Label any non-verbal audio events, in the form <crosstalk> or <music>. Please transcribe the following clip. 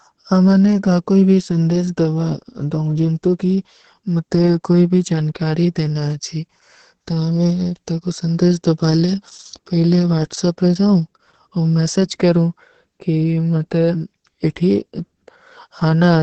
ଆମ ମୈଂନେ କହା କୋଈ ଭୀ ସଂଦେଶ <hesitation> ଦବା ଦୌଁ, ଜିନ୍ଦୁ କି ମୁଝେ କୋଈ ଭୀ ଜଣକାରୀ ଦେନା ଆଚୀ। ତା ମୈଂ ତକୋ ସଂଦେଶ ଦବାଲେ, ପହଲେ ଵୈଟସବ ରଜାଓଂ, ଔର ମେସେଚ କରୂଂ, କି ମୁଝେ ଇଠୀ ଆନା